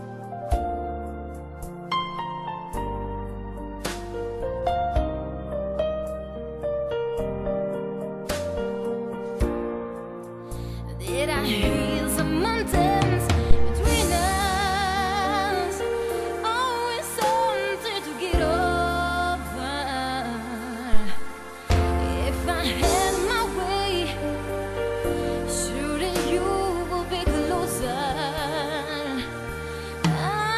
Did I heal mountains between us? Always to get over. If I had my way, surely you would be closer.